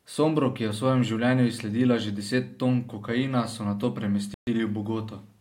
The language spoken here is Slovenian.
Sombro, ki je v svojem življenju izsledila že deset ton kokaina, so nato premestili v Bogoto.